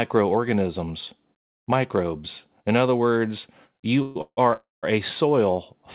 microorganisms, microbes. In other words, you are a soil